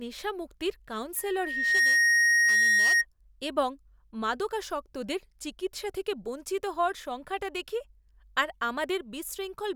নেশামুক্তির counsellor হিসেবে, আমি মদ এবং মাদকাসক্তদের চিকিৎসা থেকে বঞ্চিত হওয়ার সংখ্যাটা দেখি আর আমাদের বিশৃঙ্খল